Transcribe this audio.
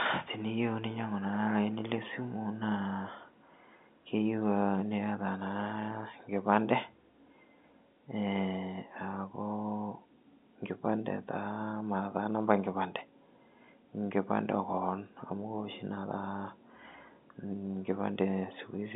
teniyeu ninyangu olaini lesimu na keyieu niata enkipande ee aaku matanamba enkipande enkipande keon amu keoshi na oshi skuizi enkipande